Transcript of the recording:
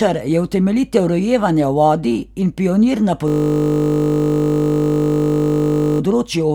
je utemeljitelj rojevanja v vodi in pionir na področju